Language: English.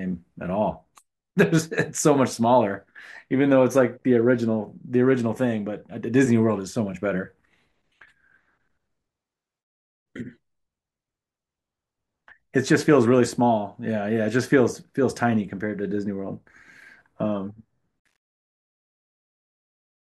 same at all. There's, it's so much smaller, even though it's like the original the original thing, but uh, Disney World is so much better. It just feels really small. Yeah, yeah, it just feels feels tiny compared to Disney World. Um,